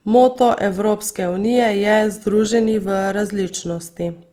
Moto Evropske unije je Združeni v različnosti.